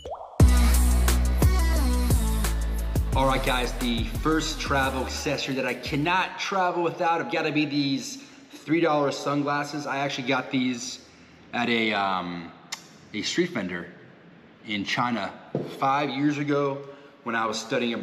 guys, the first travel accessory that I cannot travel without have gotta be these $3 sunglasses. I actually got these at a, um, a street vendor in China five years ago when I was studying